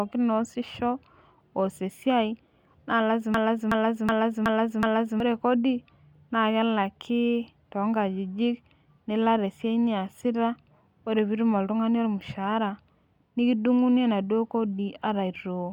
pookin oosisho, oos esiai, naa lasima ore Kodi naa kelaki too nkajijik, nilak te siai niasita. ore pee itum oltungani olmushaara. nikidungunj enaduoo Kodi ata eitu